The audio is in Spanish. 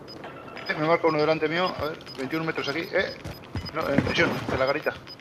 Eh, me marca uno delante mío. A ver, 21 metros aquí. Eh, no, en eh, presión, en la garita.